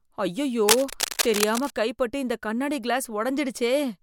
அய்யய்யோ தெரியாம கை பட்டு இந்த கண்ணாடி கிளாஸ் உடைஞ்சுடுச்சே!